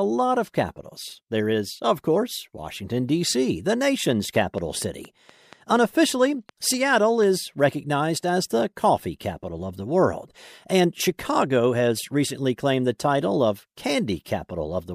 lot of capitals. There is, of course, Washington, D.C., the nation's capital city. Unofficially, Seattle is recognized as the coffee capital of the world, and Chicago has recently claimed the title of candy capital of the